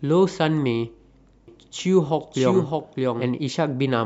Low Sanmay Chew Hock Leong and Ishak Bin